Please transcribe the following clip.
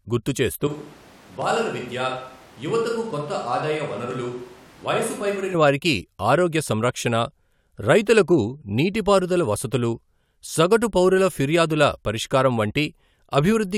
గుర్తు చేస్తూ బాలల విద్య, యువతకు కొత్త ఆదాయ వనరులు, వయసు పైబడిన వారికి ఆరోగ్య సంరక్షణ, రైతులకు నీటి పారుదల వసతులు, సగటు పౌరుల ఫిర్యాదుల పరిష్కారం వంటి అభివృద్ధికి